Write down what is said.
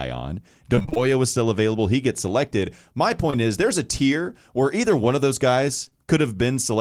on. Doumbouya was still available. He gets selected. My point is there's a tier where either one of those guys could have been